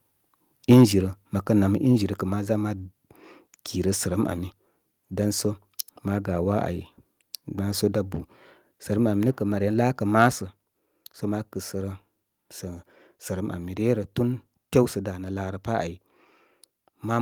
inqi rə. Mən namə ingi, rə kə̍ ma ʒa ma kirə sərəm ami dam sə ma ga waa áy ma sə da’ bu. Sə rəm ami nə̀ kə̍ mə re laakə’ maasə̀ sə’ ma kɨsərə sə’ sərəm ami ryə rə, tun tew sə’ da’ na’ laarə pá āy. Ma,